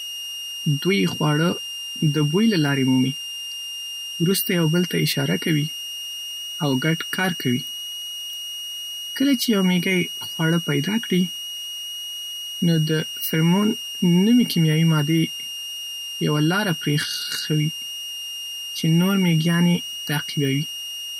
دوی خواړه د بوی له لارې مومي، وروسته یو بل ته اشاره کوي او ګډ کار کوي. کله چې یو مېږی خواړه پیدا کړي، نو د "فرمون" نومي کیمیاوي مادې یو لاره پرېښوي، چې نور مېزيان یې تعقیبوي.